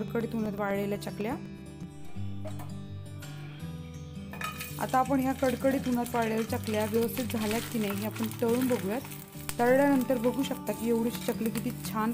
कडकडीत उन्हात वाळलेल्या चकल्या आता आपण ह्या कडकडीत उन्हात वाळलेल्या चकल्या व्यवस्थित झाल्यात की नाही हे आपण तळून बघूयात तळल्यानंतर बघू शकता की एवढीशी चकली किती छान